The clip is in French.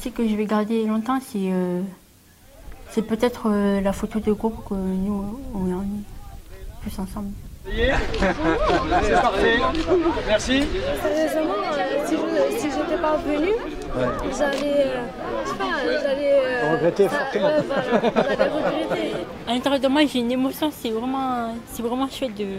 sais que je vais garder longtemps, si euh, c'est peut-être la photo de groupe que nous, on est en plus ensemble. C'est Merci. Sérieusement, si je pas venue, vous fortement. À l'intérieur de moi, j'ai une émotion, c'est vraiment, vraiment chouette